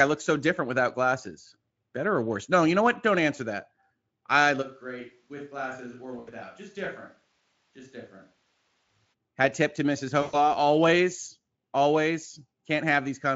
I look so different without glasses. Better or worse? No, you know what? Don't answer that. I look great with glasses or without. Just different. Just different. Had tip to Mrs. Hogue Law. Always, always can't have these